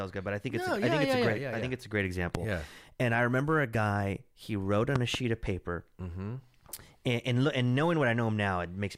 guy, but I think it's no, a, yeah, I think it's a great I think it's a great example. Yeah. And I remember a guy he wrote on a sheet of paper, hmm and and, and, knowing what I know him now, it makes